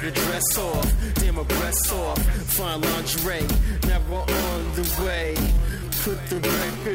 her dress off, damn her breasts off, fine lingerie. Now we're on the way, put the record